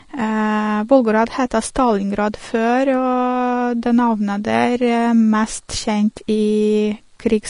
Volgograd het Stalingrad før, og det navnet der er mest kjent i